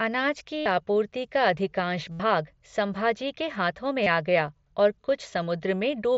अनाज की आपूर्ति का अधिकाँश भाग संभाजी के हाथों में आ गया और कुछ समुद्र में डूब